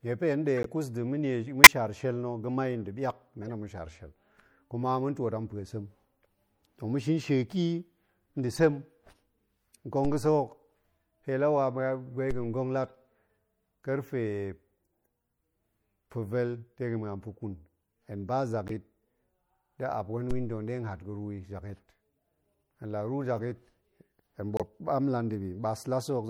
nie fe hen ɗe ƙus nda̱ ma̱ nie, ma̱ shaar shel na̱ ga̱mai nda̱ ɓiak, men a ma̱ shaar shel, kuma ma̱n twoot an pue sem. tong ma̱ shin shekii nda̱ sem, ƙong ga̱ sek hok, pe la wa de ga̱ gong lat, karfe pa̱vel, de ga̱ ma̱an pa̱ƙun, hen ba zakyit da̱ ap gwen window na̱ ɗe nhat ga̱ ruu yi zakyit. hen la ruu zakyit, hen ɓom ɓam la ndibi, mas la sa̱ hok